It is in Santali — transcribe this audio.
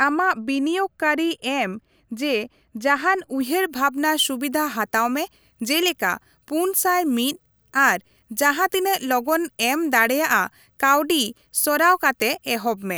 ᱟᱢᱟᱜ ᱵᱤᱱᱤᱭᱳᱜᱽ ᱠᱟᱨᱤ ᱮᱢ ᱡᱮ ᱡᱟᱦᱟᱱ ᱩᱭᱦᱟᱹᱨ ᱵᱷᱟᱵᱽᱱᱟ ᱥᱩᱵᱤᱫᱷᱟ ᱦᱟᱛᱟᱣ ᱢᱮ, ᱡᱮᱞᱮᱠᱟ ᱯᱩᱱ ᱥᱟᱭ ᱢᱤᱛ, ᱟᱨ ᱡᱟᱸᱦᱟ ᱛᱤᱱᱟᱹᱜ ᱞᱚᱜᱚᱱ ᱮᱢ ᱫᱟᱲᱮᱭᱟᱜᱼᱟ ᱠᱟᱹᱣᱰᱤ ᱥᱚᱨᱟᱣ ᱠᱟᱛᱮ ᱮᱦᱚᱵ ᱢᱮ